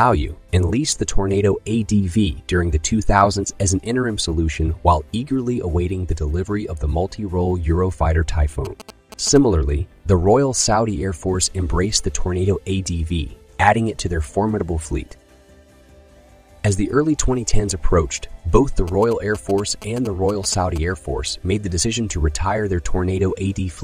value and leased the Tornado ADV during the 2000s as an interim solution while eagerly awaiting the delivery of the multi-role Eurofighter Typhoon. Similarly, the Royal Saudi Air Force embraced the Tornado ADV, adding it to their formidable fleet. As the early 2010s approached, both the Royal Air Force and the Royal Saudi Air Force made the decision to retire their Tornado AD